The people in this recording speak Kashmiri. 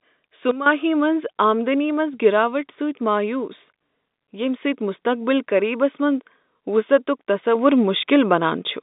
سہ ماہی منٛز آمدنی منٛز گراوٹ سۭتۍ مایوٗس، ییٚمہ سۭتۍ مستقبل قریبس منز وسعتک تصوُر مُشکِل بنان چھُ۔